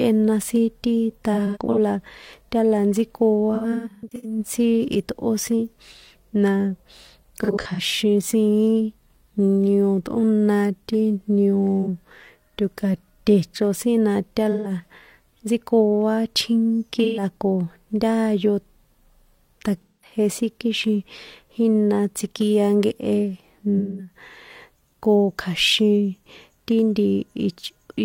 chꞌéna sin ti taco la, ta la ntsíkoá ntsíntsí itꞌó sin, na ko kja̱xin siín nio tꞌóna ti niooo, to̱kaṭe̱ chro sin na tála ntsíkoá tjínkí la ko ntáyo, takitsje sin kixin jína tsjikia nkehe, ko kja̱xin ti nti